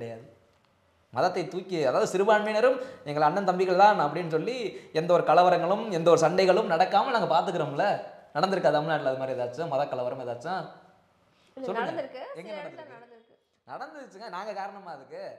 கிடையாது மதத்தை தூக்கி அதாவது சிறுபான்மையினரும் எங்கள் அண்ணன் தம்பிகள் தான் அப்படின்னு சொல்லி எந்த ஒரு கலவரங்களும் எந்த ஒரு சண்டைகளும் நடக்காமல் நாங்கள் பார்த்துக்கிறோம்ல நடந்திருக்கா தமிழ்நாட்டில் அது மாதிரி ஏதாச்சும் மத கலவரம் ஏதாச்சும் எங்க நடந்திருக்கு நடந்துச்சுங்க நாங்கள் காரணமா அதுக்கு